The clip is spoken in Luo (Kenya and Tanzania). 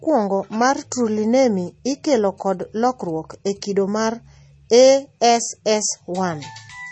mokuongo mar trullinemi ikelo kod lokruok e kido mar ASS1.